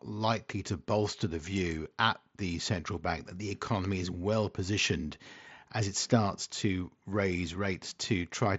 likely to bolster the view at the central bank that the economy is well positioned as it starts to raise rates to try